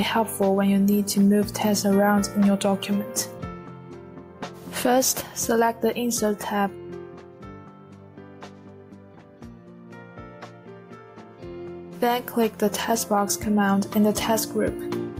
helpful when you need to move text around in your document. First, select the Insert tab Then click the box command in the text group.